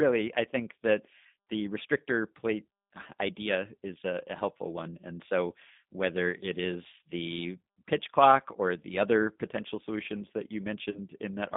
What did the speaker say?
really i think that the restrictor plate idea is a, a helpful one. And so, whether it is the pitch clock or the other potential solutions that you mentioned in that